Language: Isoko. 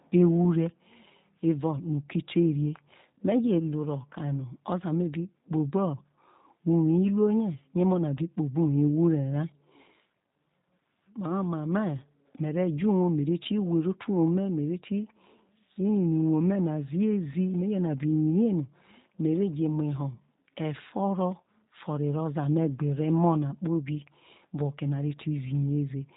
ewhure no oke o ti re mo je ru ro ka no oza me bi kpoho uwo truo rie yo emo̱ na a bi kpobo uwo ewhure ria mia mia re ve ti were otu uwo ma me ve ti riri uwo mie na zizi me ve ti riri uwo mie na zizi me ve je mu eho̱ ho̱ efo̱ rro fo̱ro̱ ero o̱za me gbe ero em̱o̱ na kpobi bo oke no a re ti zize ze